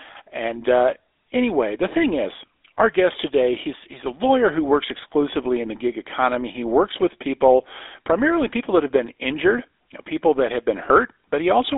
And uh, anyway, the thing is, our guest today, he's he's a lawyer who works exclusively in the gig economy. He works with people, primarily people that have been injured, people that have been hurt, but he also